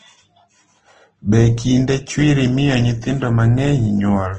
Be kinde chwiri miyo nyithindo mang’eny nyuol?